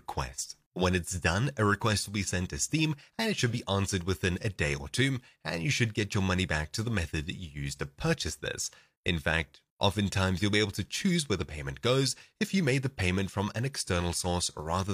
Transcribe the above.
Request. When it's done, a request will be sent to Steam and it should be answered within a day or two, and you should get your money back to the method that you used to purchase this. In fact, Oftentimes, you'll be able to choose where the payment goes if you made the payment from an external source rather